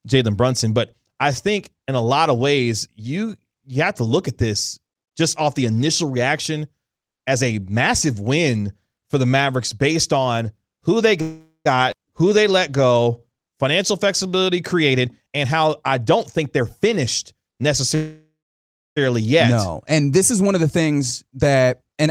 Jalen Brunson. But I think in a lot of ways you you have to look at this just off the initial reaction as a massive win for the Mavericks based on who they got, who they let go, financial flexibility created, and how I don't think they're finished necessarily yet. No. And this is one of the things that and